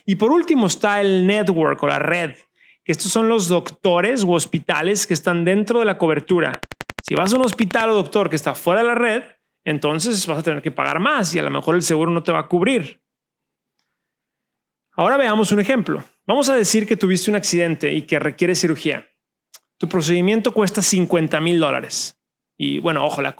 Y por último está el network o la red, estos son los doctores u hospitales que están dentro de la cobertura. Si vas a un hospital o doctor que está fuera de la red, entonces vas a tener que pagar más y a lo mejor el seguro no te va a cubrir. Ahora veamos un ejemplo. Vamos a decir que tuviste un accidente y que requiere cirugía. Tu procedimiento cuesta 50 mil dólares. Y bueno, ojo, la